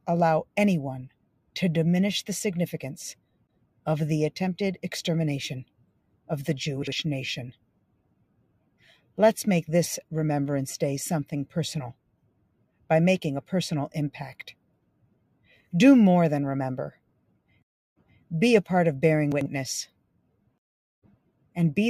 allow anyone to diminish the significance of the attempted extermination of the Jewish nation. Let's make this Remembrance Day something personal by making a personal impact. Do more than remember. Be a part of bearing witness. And be